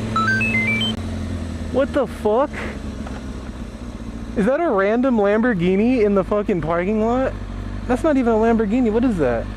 the fuck? Is that a random Lamborghini in the fucking parking lot? That's not even a Lamborghini. What is that?